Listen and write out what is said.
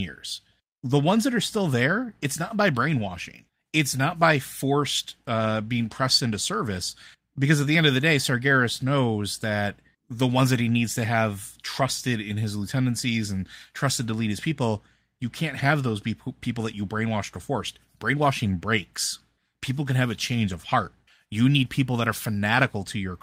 years. The ones that are still there, it's not by brainwashing. It's not by forced uh, being pressed into service, because at the end of the day, Sargeras knows that the ones that he needs to have trusted in his lieutenancies and trusted to lead his people, you can't have those be- people that you brainwashed or forced. Brainwashing breaks. People can have a change of heart. You need people that are fanatical to your